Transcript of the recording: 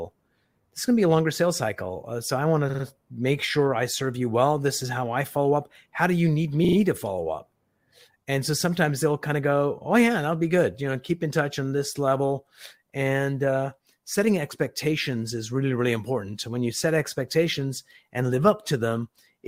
this is going to be a longer sales cycle. Uh, so I want to make sure I serve you well. This is how I follow up. How do you need me to follow up? And so sometimes they'll kind of go, oh, yeah, that'll be good. You know, keep in touch on this level. And uh, setting expectations is really, really important. So when you set expectations and live up to them,